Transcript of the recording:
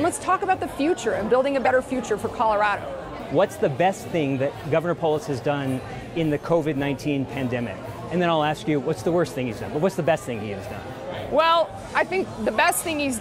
let's talk about the future and building a better future for Colorado. What's the best thing that Governor Polis has done in the COVID 19 pandemic? And then I'll ask you, what's the worst thing he's done? But what's the best thing he has done? Well, I think the best thing he's